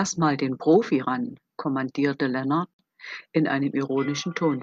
Lass mal den Profi ran, kommandierte Lennart in einem ironischen